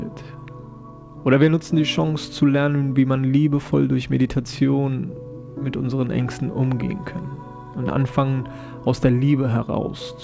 Oder wir nutzen die Chance zu lernen, wie man liebevoll durch Meditation mit unseren Ängsten umgehen kann und anfangen aus der Liebe heraus